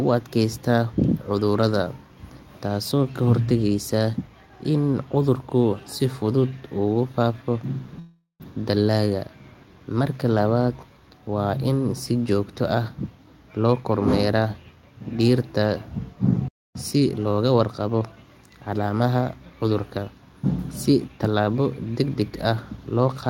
u adkaysata cudurrada, taasoo ka hortagaysa in cudurku si fudud ugu faafo dalagga. Marka labaad, waa in si joogto ah loo kormeeraa dhirta si looga warqabo calaamadaha cudurka, si tallaabo degdeg ah loo